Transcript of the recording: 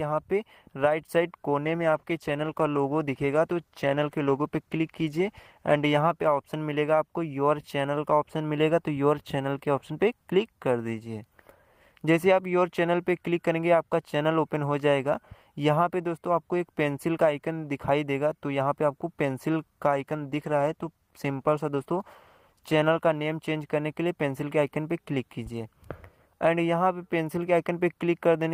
यहाँ पे right side कोने में आपके चैनल का लोगो दिखेगा तो चैनल के लोगो पे क्लिक कीजिए एंड यहाँ पे ऑप्शन मिलेगा आपको योर चैनल का ऑप्शन मिलेगा तो योर चैनल के ऑप्शन पे क्लिक कर दीजिए जैसे आप योर चैनल पे क्लिक करेंगे आपका चैनल ओपन हो जाएगा यहाँ पे दोस्तों आपको एक पेंसिल का आइकन दिखाई देगा तो यहाँ पे आपको पेंसिल का आइकन दिख रहा है तो सिंपल सा दोस्तों चैनल का नेम चेंज करने के लिए पेंसिल के आइकन पे क्लिक कीजिए एंड यहाँ पे पेंसिल के आइकन पे क्लिक कर देने